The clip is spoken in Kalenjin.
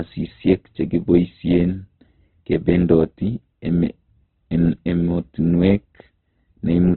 kartasisyeek chekiboisyeen kebendoti en emotinweek neimuteen